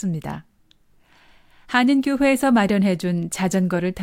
한인교회에서 마련해준 자전거를